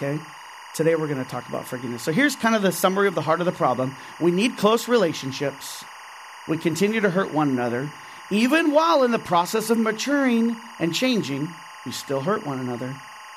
okay? Today we're going to talk about forgiveness. So here's kind of the summary of the heart of the problem. We need close relationships. We continue to hurt one another. Even while in the process of maturing and changing, we still hurt one another.